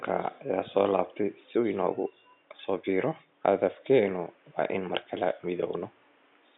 ayaa soo laabtay si uu noogu soo biiro, hadafkeenu waa inaan mar kale midowno”.